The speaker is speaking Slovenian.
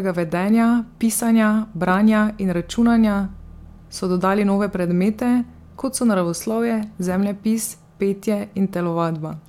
vedenja, pisanja, branja in računanja so dodali nove predmete, kot so naravoslovje, zemljepis, petje in telovadba.